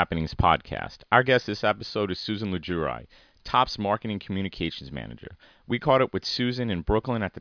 Happenings Podcast. Our guest this episode is Susan Lulgjuraj, Topps Marketing Communications Manager. We caught up with Susan in Brooklyn at the